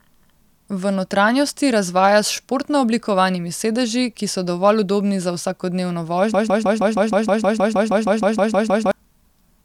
V notranjosti razvaja s športno oblikovanimi sedeži, ki so dovolj udobni za vsakodnevno vožnjo,